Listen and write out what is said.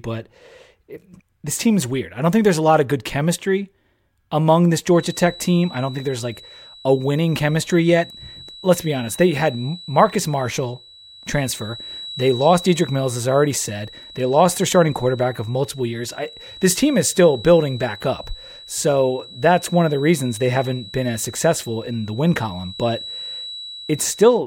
But it, this team is weird. I don't think there's a lot of good chemistry among this Georgia Tech team. I don't think there's like a winning chemistry yet. Let's be honest. They had Marcus Marshall, transfer. They lost Dedrick Mills, as I already said. They lost their starting quarterback of multiple years. I, this team is still building back up. So that's one of the reasons they haven't been as successful in the win column. But it's still